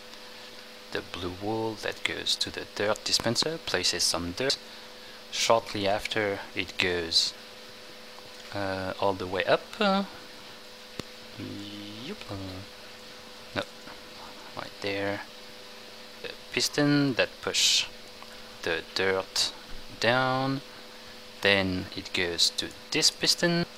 the blue wool that goes to the dirt dispenser, places some dirt. Shortly after it goes uh, all the way up. yep. No, right there. piston that push the dirt down. Then it goes to this piston